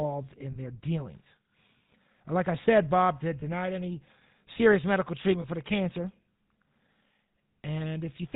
involved in their dealings. Like I said, Bob had denied any serious medical treatment for the cancer. And if you think